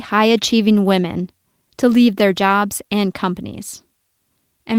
high achieving women, to leave their jobs and companies. And